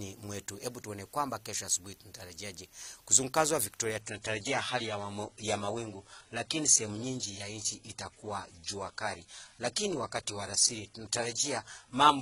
mwetu. Hebu tuone kwamba kesho asubuhi tunatarajiaje. Kuzungukazwa Victoria, tunatarajia hali ya, mamo, ya mawingu, lakini sehemu nyingi ya nchi itakuwa jua kali, lakini wakati wa rasiri tunatarajia mambo